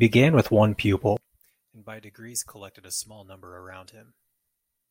began with one pupil, and by degrees collected a small number around him.